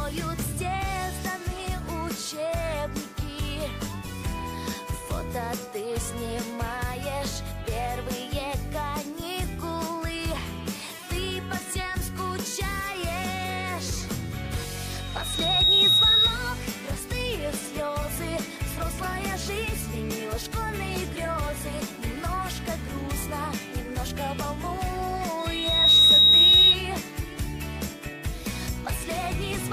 Когда ты снимаешь первые каникулы Ты по всем скучаешь Последний звонок, простые слезы Взрослая жизнь